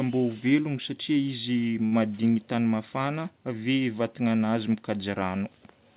ho velogno: satria izy mahadigny tany mafana. Ave vatagnanazy mikajy rano.